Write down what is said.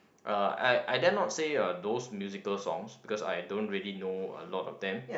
uh I I dare not say uh those musical songs because I don't really know a lot of them